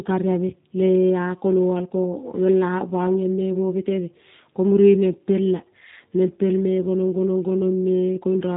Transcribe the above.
kariabe le a kolo-ol ko gerel a bonion bobe tebe ko mure nempela, nempel me gonon gonon me koun ron